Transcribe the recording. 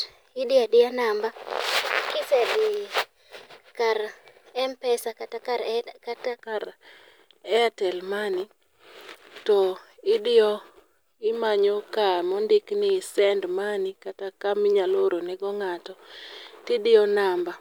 idiyadiya namba kisediyo kar mpesa kata kar kata kar airtel money to idiyo imanyo kamondik ni send money kata kami nyalo oro ne go ng'ato tidiyo namba.